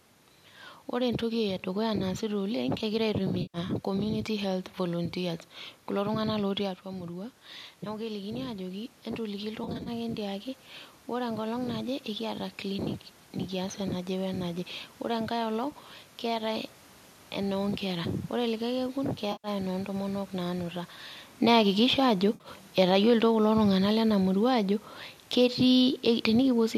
Ore entoki edukuya naasita oleng' kegira aitumiya community health volunteers kulo tung'anak lotii atua murua, neeku kelikini aajoki, entoliki iltung'anak entiaki, ore enkolong' naje ekiyata clinic nikiyas enaje wenaje, ore enkaeolong' keetai enoonkera, ore likae kekun keetai enoontomonok naanuta, neyakikisha aajo etayiolito kulo tung'anak lenamurua aajo ketii tenikipuo